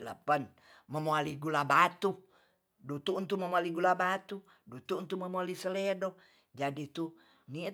lepen momoali gula baru dutu tu momuali gula batu dutuntu momuali saledo jadi tu ni